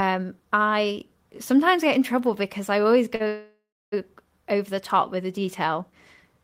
um, i sometimes get in trouble because i always go over the top with the detail